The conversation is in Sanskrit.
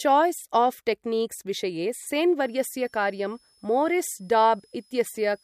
चाय्स् आफ् टेक्निक्स्' विषये सेन् वर्यस्य कार्यं मौरिस् डॉब् इत्यस्य